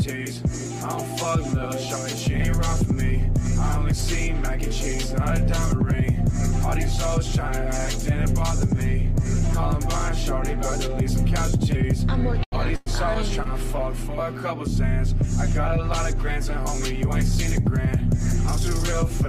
casualties. I don't fuck a little shorty, she ain't right for me. all these hoes trying to fuck for a couple xans. I got a lot of grants, and homie, you ain't seen a grand. I'm too real for